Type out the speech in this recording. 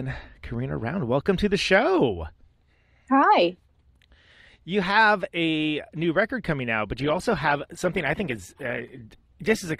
Carina Round. Welcome to the show. Hi. You have a new record coming out, but you also have something I think is uh, just as